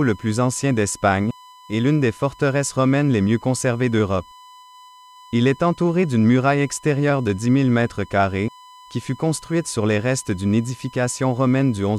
le plus ancien d'Espagne, et l'une des forteresses romaines les mieux conservées d'Europe. Il est entouré d'une muraille extérieure de 10 000 mètres carrés, qui fut construite sur les restes d'une édification romaine du